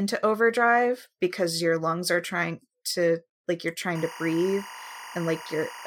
into overdrive because your lungs are trying to like you're trying to breathe and like your